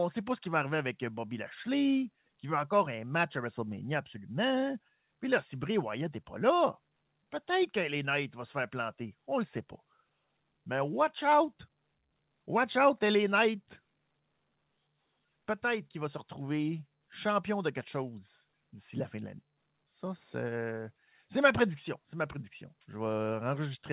ne sait pas ce qui va arriver avec euh, Bobby Lashley, qui veut encore un match à WrestleMania absolument. Puis là, si Bray Wyatt n'est pas là, peut-être que Knight va se faire planter. On ne le sait pas. Mais watch out! Watch out, Ellen Knight! Peut-être qu'il va se retrouver champion de quelque chose d'ici la fin de l'année. Ça, euh, c'est ma prédiction. C'est ma prédiction. Je vais enregistrer